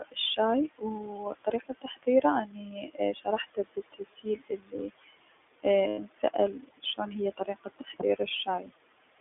الشاي و طريقة تحضيره اي اني شرحته يالتسجيل الي انسأل عن شون هي طريقة تحضير الشاي.